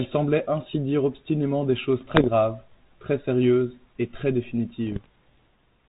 semblait ainsi dire obstinément des choses très graves, très sérieuses et très définitives.